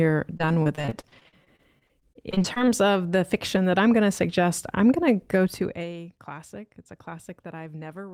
you're done with it. In terms of the fiction that I'm going to suggest, I'm going to go to a classic. It's a classic that I've never